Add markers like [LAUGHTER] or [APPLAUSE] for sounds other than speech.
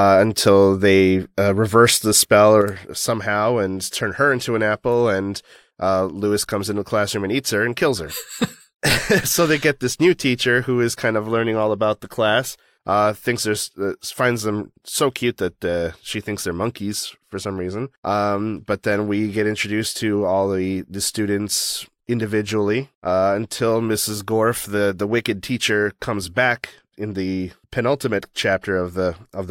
until they uh, reverse the spell or somehow and turn her into an apple and uh, Louis comes into the classroom and eats her and kills her. [LAUGHS] [LAUGHS] so they get this new teacher who is kind of learning all about the class. Uh, thinks there's uh, finds them so cute that uh, she thinks they're monkeys for some reason. Um, but then we get introduced to all the the students individually uh, until Mrs. Gorf, the the wicked teacher, comes back in the penultimate chapter of the of